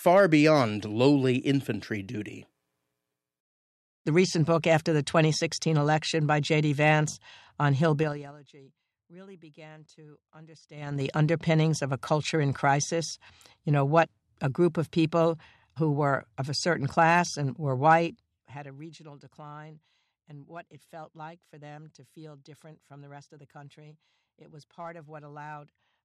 far beyond lowly infantry duty. The recent book after the 2016 election by J.D. Vance on Hillbilly Elegy really began to understand the underpinnings of a culture in crisis. You know, what a group of people who were of a certain class and were white had a regional decline and what it felt like for them to feel different from the rest of the country. It was part of what allowed,